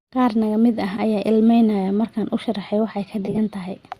Qaar naga mid ah ayaa ilmaynaya markaan u sharraxay waxa ay ka dhigan tahay.